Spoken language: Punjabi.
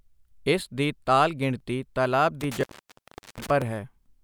ਇਸ ਦੀ ਤਾਲ ਗਿਣਤੀ ਤਾਲਾਬ ਨਿਰਭਰ ਹੈ।